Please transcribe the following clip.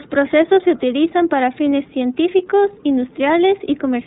procesos se utilizan para fines científicos, industriales y